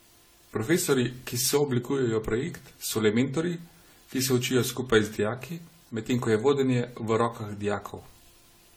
Profesorji, ki sooblikujejo projekt, so le mentorji, ki se učijo skupaj z dijaki, medtem ko je vodenje v rokah dijakov.